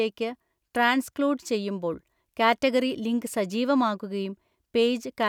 transclude ചെയ്യുമ്പോൾ, category link സജീവമാകുകയും, page